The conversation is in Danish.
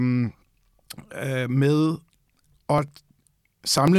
øh, med at samle